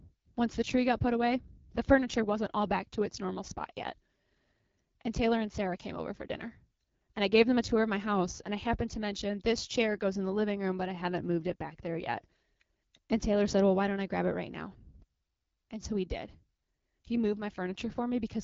once the tree got put away, the furniture wasn't all back to its normal spot yet. And Taylor and Sarah came over for dinner. And I gave them a tour of my house, and I happened to mention this chair goes in the living room, but I haven't moved it back there yet. And Taylor said, Well, why don't I grab it right now? And so he did. He moved my furniture for me because